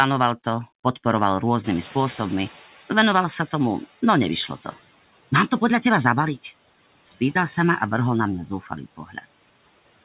plánoval to, podporoval rôznymi spôsobmi, Venoval sa tomu, no nevyšlo to. Mám to podľa teba zabaliť? Spýtal sa ma a brhol na mňa zúfalý pohľad.